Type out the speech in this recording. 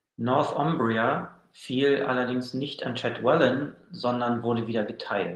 Northumbria fiel allerdings nicht an Cadwallon, sondern wurde wieder geteilt.